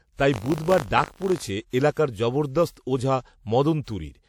তাই বুধবার ডাক পড়েছে এলাকার জবরদস্ত ওঝা মদন তুরির